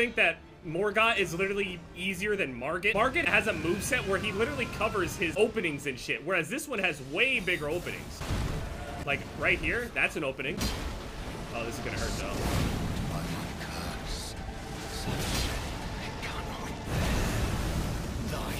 think that Morgott is literally easier than Margit. Margit has a move set where he literally covers his openings and shit, whereas this one has way bigger openings. Like, right here, that's an opening. Oh, this is gonna hurt, though.